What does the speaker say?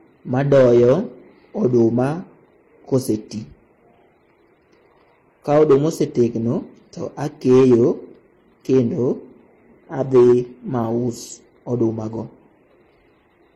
ma doyo oduma ka ose tii. Ka oduma osetegno to akeyo kendo to akawo adhi ma aus oduma go.